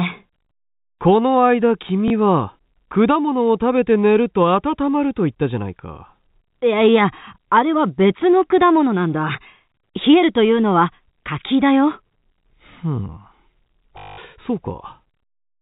この間君は、果物を食べて寝ると温まると言ったじゃないか。いやいや、あれは別の果物なんだ。冷えるというのは柿だよ。ふん。そうか。